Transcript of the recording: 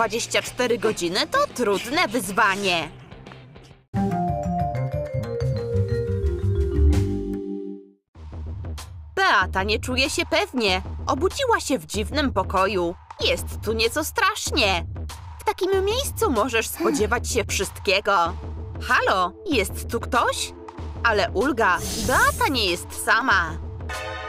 24 godziny to trudne wyzwanie. Beata nie czuje się pewnie. Obudziła się w dziwnym pokoju. Jest tu nieco strasznie. W takim miejscu możesz spodziewać się wszystkiego. Halo, jest tu ktoś? Ale ulga, Beata nie jest sama.